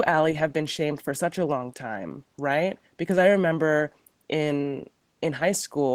Allie, have been shamed for such a long time, right? Because I remember in in high school,